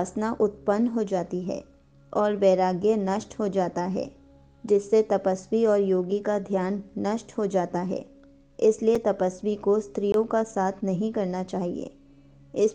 वासना उत्पन्न हो जाती है और वैराग्य नष्ट हो जाता है जिससे तपस्वी और योगी का ध्यान नष्ट हो जाता है इसलिए तपस्वी को स्त्रियों का साथ नहीं करना चाहिए इस